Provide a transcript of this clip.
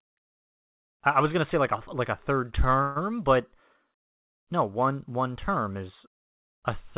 I was gonna say like a like a third term, but no one one term is a